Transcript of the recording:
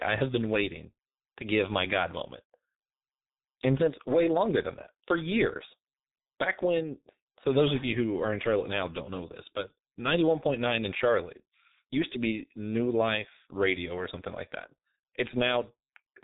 I have been waiting to give my God moment. And since way longer than that, for years. Back when, so those of you who are in Charlotte now don't know this, but 91.9 in Charlotte used to be New Life Radio or something like that. It's now